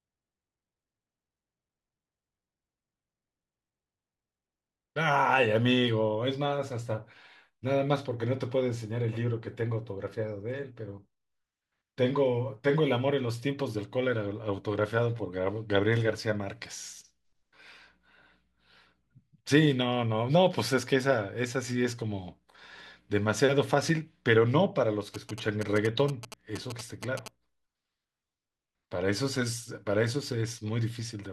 Ay, amigo. Es más, hasta nada más porque no te puedo enseñar el libro que tengo autografiado de él, pero tengo, tengo El amor en los tiempos del cólera autografiado por Gab- Gabriel García Márquez. Sí, no, no, no, pues es que esa, esa sí es como demasiado fácil, pero no para los que escuchan el reggaetón, eso que esté claro. Para esos es, para esos es muy difícil de